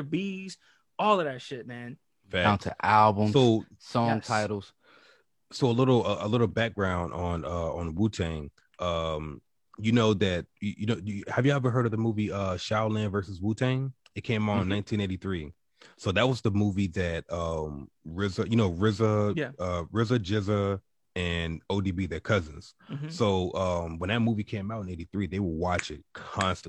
bees, all of that shit, man. Fact. Down to albums, so, song yes. titles. So a little a, a little background on uh on Wu Tang. Um, you know that you, you know. You, have you ever heard of the movie uh Shaolin versus Wu Tang? It came on mm-hmm. in 1983. So that was the movie that um RZA, you know RZA, yeah. uh, RZA, GZA, and ODB, their cousins. Mm-hmm. So um, when that movie came out in '83, they would watch it constantly,